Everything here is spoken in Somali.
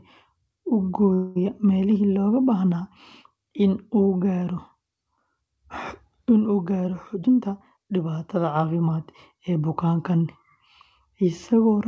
u gooyay meelihii looga baahnaa si uu u gaaro xudunta dhibaatada caafimaad ee bukaanka, isagoo